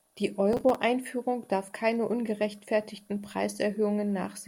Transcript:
Die Euro-Einführung darf keine ungerechtfertigten Preiserhöhungen nach